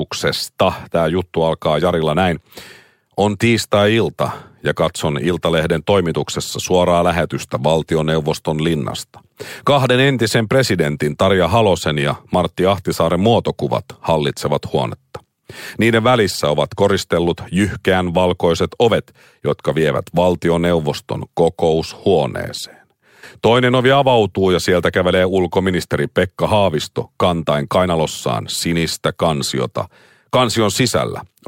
Tämä juttu alkaa Jarilla näin. On tiistai-ilta ja katson Iltalehden toimituksessa suoraa lähetystä valtioneuvoston linnasta. Kahden entisen presidentin Tarja Halosen ja Martti Ahtisaaren muotokuvat hallitsevat huonetta. Niiden välissä ovat koristellut jyhkeän valkoiset ovet, jotka vievät valtioneuvoston kokoushuoneeseen. Toinen ovi avautuu ja sieltä kävelee ulkoministeri Pekka Haavisto kantain kainalossaan sinistä kansiota. Kansion sisällä